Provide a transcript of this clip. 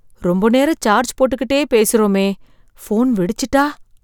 ரொம்ப நேரம் சார்ஜ் போட்டுக்கிட்டே பேசுறோமே போன் வெடிச்சிட்டா?